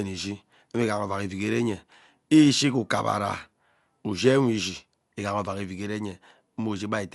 mme ishi uwe igha ovak evigene nyo ishi gee ukavara ushnenwe, ishi ighaha ovak evigeranye mgbe ushi be ari